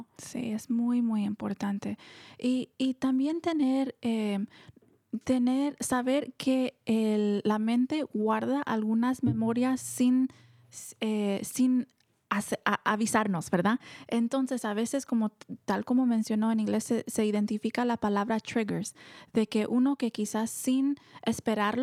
Sí, es muy, muy importante. Y, también tener tener, saber que la mente guarda algunas memorias sin, sin avisarnos, ¿verdad? Entonces, a veces, como tal como mencionó en inglés, se, identifica la palabra triggers, de que uno que quizás sin esperarlo,